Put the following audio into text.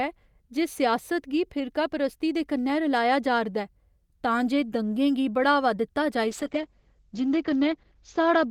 ऐ जे सियासत गी फिरकापरस्ती दे कन्नै रलाया जा'रदा ऐ तां जे दंगें गी बढ़ावा दित्ता जाई सकै जिं'दे कन्नै साढ़ा